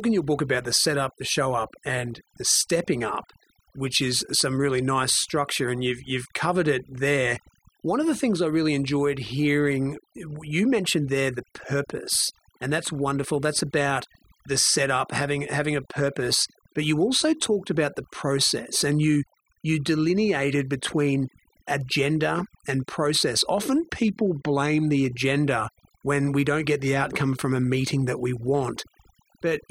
in your book about the setup, the show up, and the stepping up which is some really nice structure, and you've you've covered it there. One of the things I really enjoyed hearing you mentioned there the purpose, and that's wonderful. That's about the setup, having having a purpose. But you also talked about the process, and you you delineated between agenda and process. Often people blame the agenda when we don't get the outcome from a meeting that we want. But